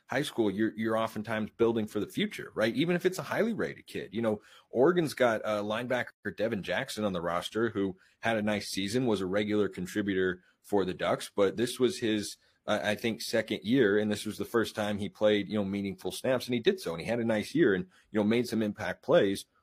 high school, you're you're oftentimes building for the future, right? Even if it's a highly rated kid, you know, Oregon's got a uh, linebacker Devin Jackson on the roster who had a nice season, was a regular contributor for the Ducks, but this was his I think second year, and this was the first time he played, you know, meaningful snaps, and he did so, and he had a nice year, and you know, made some impact plays.